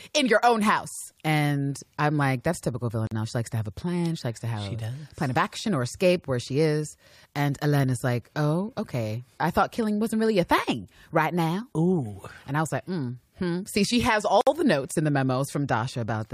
in your own house. And I'm like, that's typical Villanelle. She likes to have a plan. She likes to have a plan of action or escape where she is. And Hélène is like, oh, okay. I thought killing wasn't really a thing right now. Ooh. And I was like, mm, Hmm. See, she has all the notes in the memos from Dasha about